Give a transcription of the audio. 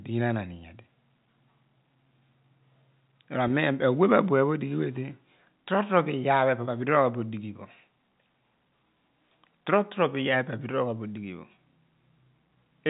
dighanaanini bidi ibunia abueph tro trobo iyaar pho abidi ra wabo odighi pho